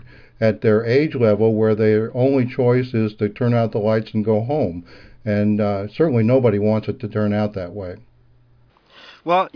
at their age level where their only choice is to turn out the lights and go home. And uh, certainly nobody wants it to turn out that way. Well,